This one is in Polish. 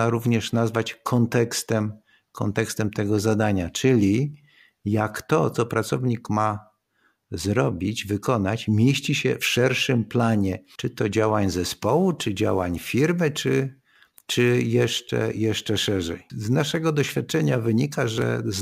również nazwać kontekstem, kontekstem tego zadania, czyli jak to, co pracownik ma zrobić, wykonać, mieści się w szerszym planie, czy to działań zespołu, czy działań firmy, czy, czy jeszcze, jeszcze szerzej. Z naszego doświadczenia wynika, że